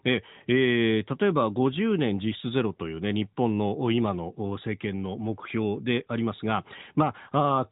ええー、例えば50年実質ゼロというね、日本の今の政権の目標でありますが、まあ、あ